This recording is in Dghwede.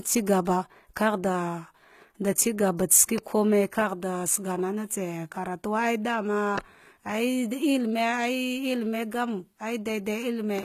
dagh agaba, kagh kagh agaba kume kagh da sagnana tsa karatuwe eda limie, ilimeka gane